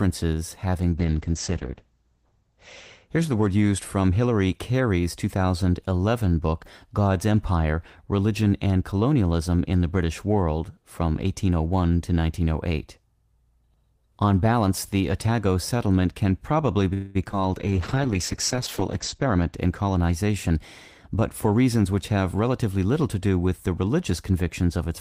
differences having been considered. Here's the word used from Hilary Carey's 2011 book, God's Empire Religion and Colonialism in the British World, from 1801 to 1908. On balance, the Otago settlement can probably be called a highly successful experiment in colonization, but for reasons which have relatively little to do with the religious convictions of its